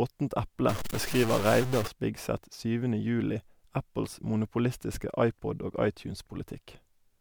råttent eple" beskriver Reidar Spigseth 7. juli Apples monopolistiske iPod- og iTunes-politikk.